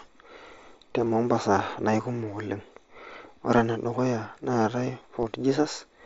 te Mombasa naa kumok oleng' ore enedukuya neetai Fort Jesus